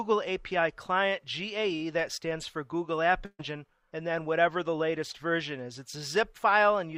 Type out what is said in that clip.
Google API Client GAE, that stands for Google App Engine, and then whatever the latest version is. It's a zip file, and you